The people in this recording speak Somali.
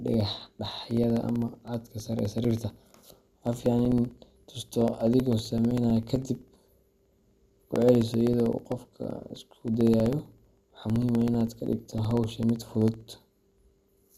daahyada ama cadka sare ee sariirta. Waa fiican inaad tusto adigoo samaynaya, kadibna ku celiso iyada oo uu qofku isku dayayo. Waxaa muhiim ah in aad ka dhigto hawsha mid fudud.